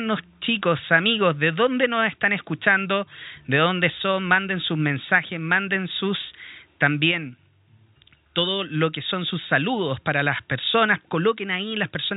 chicos, amigos, de dónde nos están escuchando, de dónde son, manden sus mensajes, manden sus también todo lo que son sus saludos para las personas, coloquen ahí las personas